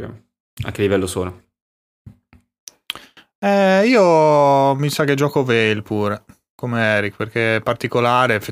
a che livello sono. Eh, io mi sa che gioco Veil pure, come Eric, perché è particolare,